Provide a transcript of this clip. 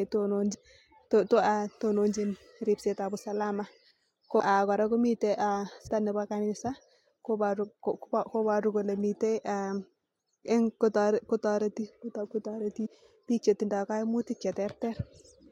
tononjin riebetab usalama kora kimite sister nebo kanisa kobaru kole mite kotoreti biik chetindoi kaimutik cheterter